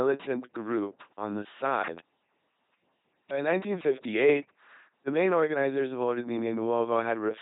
militant group on the side. By 1958, the main organizers of Ordine Nuovo had